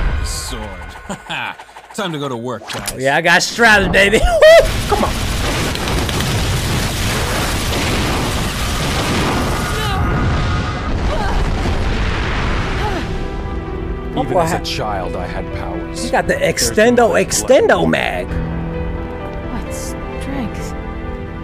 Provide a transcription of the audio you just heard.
sword. Time to go to work, guys. Yeah, I got strapped, baby. Come on. Oh, Even boy, as a child, I had powers. You got the extendo, extendo mag. What strength?